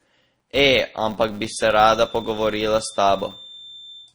E, ampak bi se rada pogovorila s tabo.